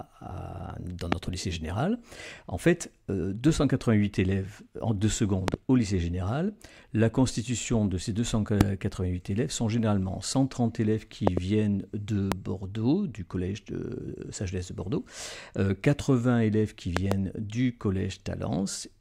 dans notre lycée général. En fait, 288 élèves en deux secondes au lycée général. La constitution de ces 288 élèves sont généralement 130 élèves qui viennent de Bordeaux, du collège de Saint-Genès de Bordeaux, 80 élèves qui viennent du collège Talence